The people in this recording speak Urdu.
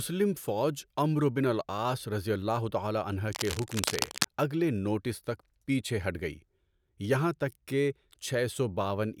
مسلم فوج عَمرو بن العاص رضی اللہ تعالیٰ عنہ کے حکم سے اگلے نوٹس تک پیچھے ہٹ گئی یہاں تک کہ چھ سو باون